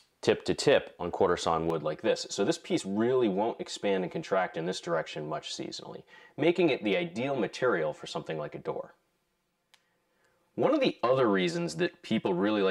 tip to tip on quarter sawn wood like this. So this piece really won't expand and contract in this direction much seasonally, making it the ideal material for something like a door. One of the other reasons that people really like